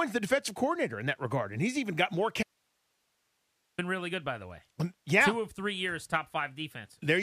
the defensive coordinator in that regard, and he's even got more cachet been really good, by the way. Um, yeah, two of three years, top five defense. There